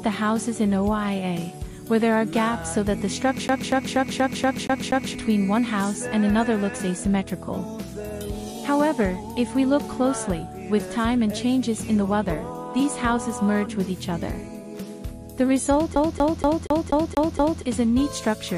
the houses in OIA, where there are gaps so that the structure between one house and another looks asymmetrical. However, if we look closely, with time and changes in the weather, these houses merge with each other. The result is a neat structure,